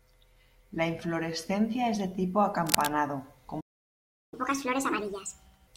La inflorescencia es de tipo de acampanado, con pocas flores amarillas.